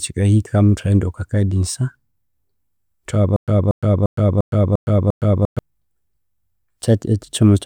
kyakahika muthwa ghenda okwa kanisa thwa ekisomo